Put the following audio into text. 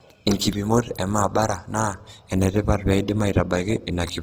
Nkipimot e maabara na enetipat pedim atabaki ina